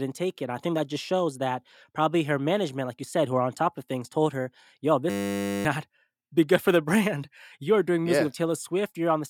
didn't take it. I think that just shows that probably her management, like you said, who are on top of things, told her, yo, this not be good for the brand. You're doing music yeah. with Taylor Swift, you're on the